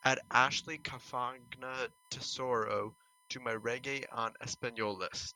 Add Ashley Cafagna Tesoro to my reggae en español list